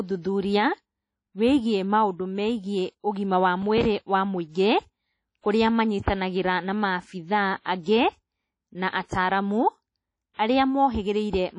ũthuthuria wĩigiĩ maũndũ megiĩ ũgima wa mwĩrĩ wa mũingĩ kũrĩa manyitanagĩra na maabitha angĩ na ataaramu arĩa mohĩgĩrĩire